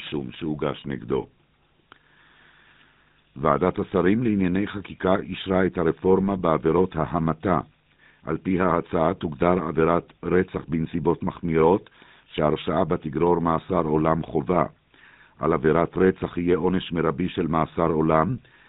האישום שהוגש נגדו. ועדת השרים לענייני חקיקה אישרה את הרפורמה בעבירות ההמתה. על פי ההצעה תוגדר עבירת רצח בנסיבות מחמירות, שהרשעה בה תגרור מאסר עולם חובה. על עבירת רצח יהיה עונש מרבי של מאסר עולם,